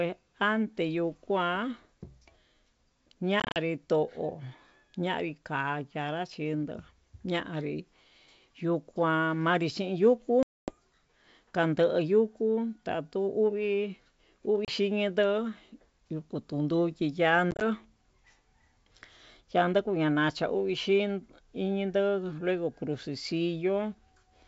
Kué ante yuu kuan yanré to'o, ñanri kaya kachindó yavii yuu kuan manri xhin yukú kando yukú kando uvii, uvii xhiyendo yukuu tunduvi ya'andó yando kuña'a xhauvii xhin indo luego crucesiyó,